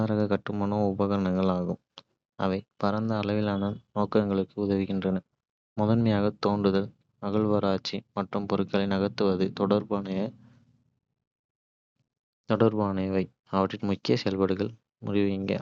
கனரக கட்டுமான உபகரணங்கள் ஆகும், அவை பரந்த அளவிலான நோக்கங்களுக்கு உதவுகின்றன, முதன்மையாக தோண்டுதல், அகழ்வாராய்ச்சி மற்றும் பொருட்களை நகர்த்துவது தொடர்பானவை. அவற்றின் முக்கிய செயல்பாடுகளின் முறிவு இங்கே.